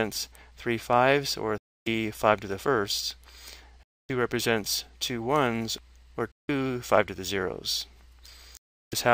three fives or three five to the firsts, two represents two ones or two five to the zeros. Notice